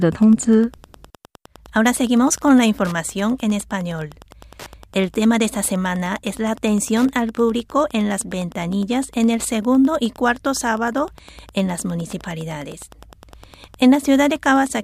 的通知。Ahora seguimos con la información en español. El tema de esta semana es la atención al público en las ventanillas en el segundo y cuarto sábado en las municipalidades. En la ciudad de Kawasaki